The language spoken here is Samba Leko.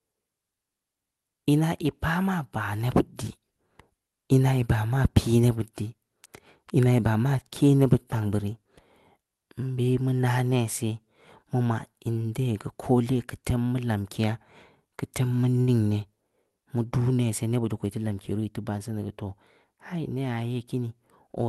ina ii pah ma baah nebbud di, ina ii baah ma pii nebbud di, ina ii baah ma keh nebbud kpank beu rii, nbeh mu naah neh seh, mu maah in deh geu koole keu tem lamkeya, keu tem mu ning neh, mu duuh neh seh, nebbud ko ii lamke ruu, nebbud di ko ii ban seni geu, hai, neyha ye kini